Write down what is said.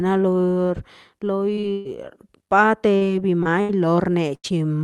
loi pade ni mai lor ned chin